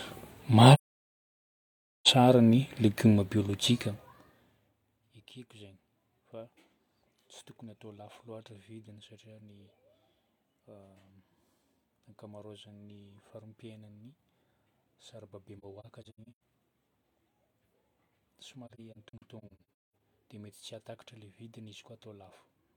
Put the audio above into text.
Marigna tsara ny legioma biôlôjika. Ekeko zagny fa tsy tokony hatao lafo loatra vidiny satria ny ankamarozon'ny fari-piainan'ny sarambabem-bahoaka zegny somary antonontonony dia mety tsy hahatakatra ilay vidiny izy koa atao lafo.